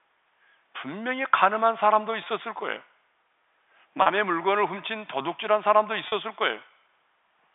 분명히 가늠한 사람도 있었을 거예요. 남의 물건을 훔친 도둑질한 사람도 있었을 거예요.